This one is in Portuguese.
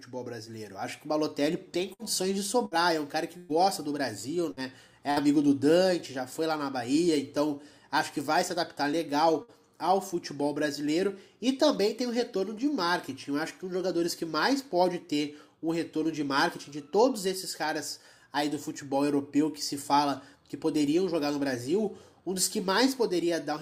futebol brasileiro. Acho que o Balotelli tem condições de sobrar, é um cara que gosta do Brasil, né? é amigo do Dante, já foi lá na Bahia, então acho que vai se adaptar legal ao futebol brasileiro e também tem o retorno de marketing. Eu acho que um dos jogadores que mais pode ter um retorno de marketing de todos esses caras aí do futebol europeu que se fala que poderiam jogar no Brasil, um dos que mais poderia dar um